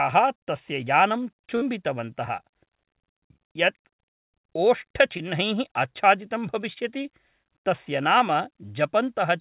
तस्य यानं चुम्बितवन्तः, यत् ओष्ठचिह्नैः आच्छादितं भविष्यति, तस्य नाम जपन्तः